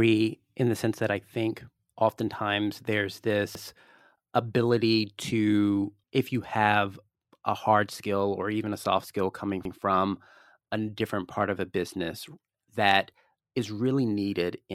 agree in the sense that I think oftentimes there's this ability to, if you have a hard skill or even a soft skill coming from a different part of a business that is really needed